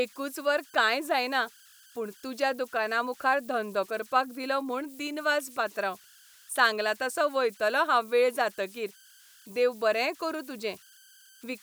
एकूच वर काय जायना, पूण तुज्या दुकाना मुखार धंदो करपाक दिलो म्हूण दिनवास पात्रांव. सांगलां तसों वयतलों हांव वेळ जातकीर. देव बरें करूं तुजें.